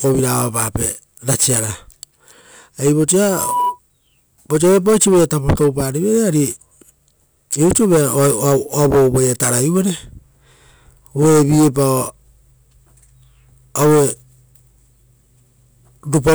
torevokovira avapape rasiara. Ari vosa viapau eisi voea tapo touparivere eari viapau oisio oavuavuvaia tarai uvere; uvare vi epao rupa